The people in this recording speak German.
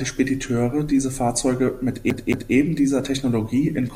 die Spediteure diese Fahrzeuge mit ebendieser Technologie in